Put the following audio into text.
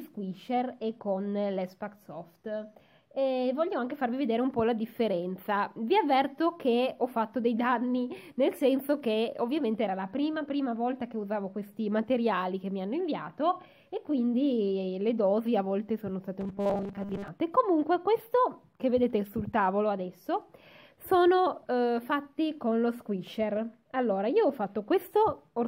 squisher e con l'Espac Soft. E voglio anche farvi vedere un po' la differenza. Vi avverto che ho fatto dei danni, nel senso che ovviamente era la prima, prima volta che usavo questi materiali che mi hanno inviato e quindi le dosi a volte sono state un po' incasinate. Comunque questo che vedete sul tavolo adesso sono eh, fatti con lo squisher. Allora, io ho fatto questo